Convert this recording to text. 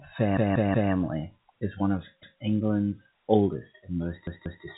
family is one of England's oldest and most